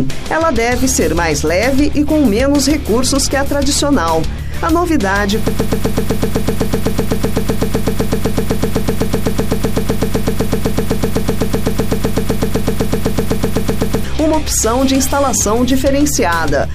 ela deve ser mais leve e com menos recursos que a tradicional. A novidade foi uma opção de instalação diferenciada.